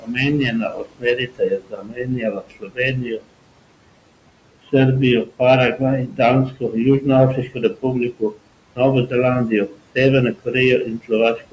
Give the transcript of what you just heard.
Omenjena osmerica je zamenjala Slovenijo, Srbijo, Paragvaj, Dansko, Južnoafriško republiko, Novo Zelandijo, Severno Korejo in Slovaško.